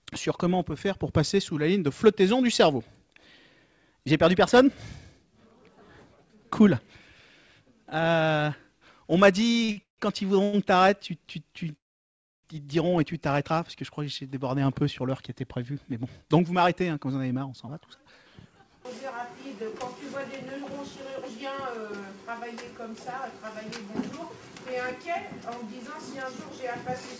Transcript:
sur comment on peut faire pour passer sous la ligne de flottaison du cerveau. J'ai perdu personne Cool. Euh, on m'a dit, quand ils voudront que t'arrêtes, tu, tu, tu, ils te diront et tu t'arrêteras, parce que je crois que j'ai débordé un peu sur l'heure qui était prévue. Mais bon, donc vous m'arrêtez, hein, quand vous en avez marre, on s'en va, tout ça. Rapide, quand tu vois des neurochirurgiens euh, travailler comme ça, travailler bonjour, t'es inquiet en me disant si un jour j'ai à passer